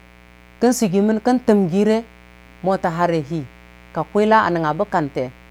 kən seigəmən, kəntəm gire mo tə hare hii ka kwila a nəngnga bə kante